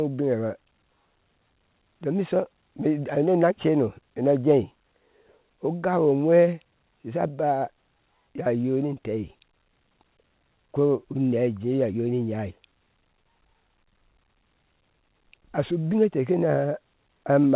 ubiŋe ba domi sholo inda ne eneŋ comno ena ji agau owhe shaba a yoayo ni itei ko une ajee a yoayo ni inyai asshu ubiŋe intee kena a